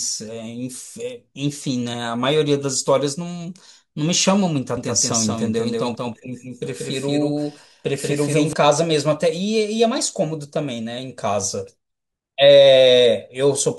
si, é, enf- é, enfim, né? A maioria das histórias não, não me chamam muita atenção, entendeu? Então, eu prefiro, prefiro ver em casa mesmo, até, e, e é mais cômodo também, né? Em casa. É, eu sou